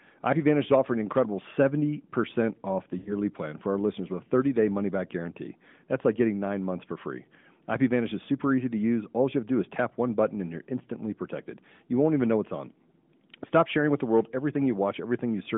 IPVanish is offering an incredible 70% off the yearly plan for our listeners with a 30 day money back guarantee. That's like getting nine months for free. IPVanish is super easy to use. All you have to do is tap one button and you're instantly protected. You won't even know it's on. Stop sharing with the world everything you watch, everything you search